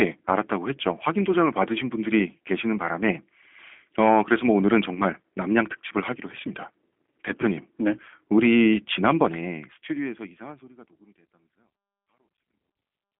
알았다고 했죠. 확인 도장을 받으신 분들이 계시는 바람에 어 그래서 뭐 오늘은 정말 남양 특집을 하기로 했습니다. 대표님, 네? 우리 지난번에 스튜디오에서 이상한 소리가 녹음이 됐다면서요? 바로 지금 여기 이